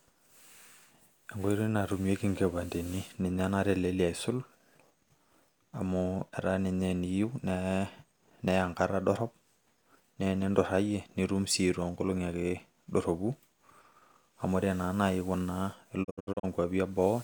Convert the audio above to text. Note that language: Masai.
Enkoitoi natumieki inkipandeni ninye natelelia aisul. Amu etaa ninye eniyieu neya enkata dorrop, na eninturrayie, nitum si toonkolong'i ake dorropu, amu ore na nai kuna elototo onkwapi eboo,